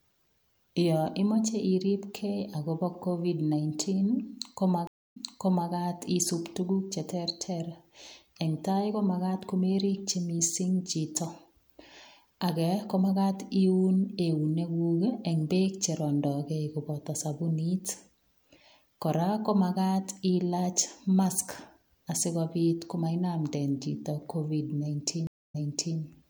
Yo imoche iripke agobo kovid 19, komagat isub tuguk che terter. Eng tai ko magat komerikyi mising chito. Age komagat iun euneguk eng beek cherondogei koboto sapunit. Kora komagat ilach mask, asigopit komainamnde chito kovid 19.